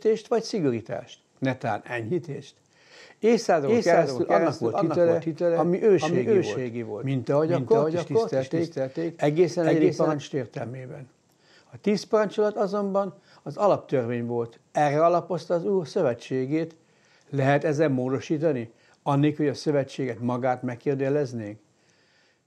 vagy szigorítást? netán enyhítést? Évszázadokon keresztül annak volt hitele, ami őségi volt, mint ahogy a kort is tisztelték, egészen egyedik parancs értelmében. A tíz parancsolat azonban az alaptörvény volt, erre alapozta az Úr szövetségét, lehet ezen módosítani, annélkül, hogy a szövetséget magát megkérdeleznénk?